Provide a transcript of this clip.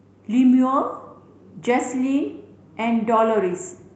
Lemuel Jaslene and Doloris